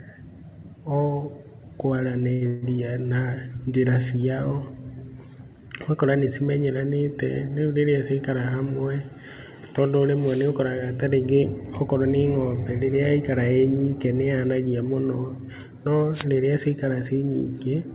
o kwaranĩria na njĩra ciao. Ũgakora nĩcimenyeranĩte, rĩu rĩrĩa ciaikara hamwe tondũ rĩmwe nĩũkoraga ta rĩngĩ okorwo nĩ ng'ombe rĩrĩa yaikara ĩnyike nĩyanagia mũno, no rĩrĩa ciaikara ciĩ nyingĩ,